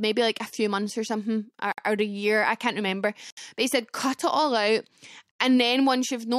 maybe like a few months or something, or, or, a year, I can't remember. But he said, cut it all out. And then once you've